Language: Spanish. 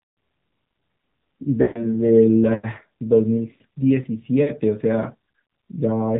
desde el ah, 2017, o sea, ya